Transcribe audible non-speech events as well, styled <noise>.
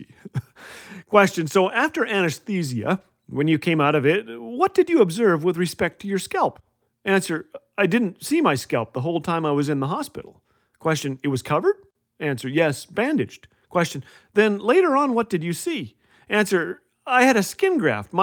<laughs> Question: So after anesthesia, when you came out of it, what did you observe with respect to your scalp? Answer: I didn't see my scalp the whole time I was in the hospital. Question: It was covered? Answer: Yes, bandaged. Question: Then later on what did you see? Answer: I had a skin graft. My